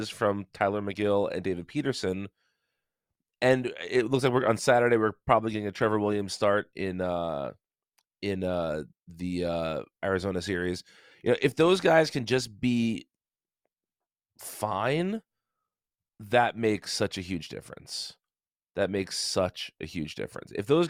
from Tylor Megill and David Peterson, and it looks like we're on Saturday we're probably getting a Trevor Williams start in uh in uh, the uh, Arizona series. You know, if those guys can just be fine, that makes such a huge difference. That makes such a huge difference. If those